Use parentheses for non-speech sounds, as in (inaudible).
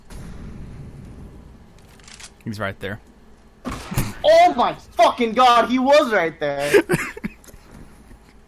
He's right there. Oh my fucking god, he was right there. (laughs)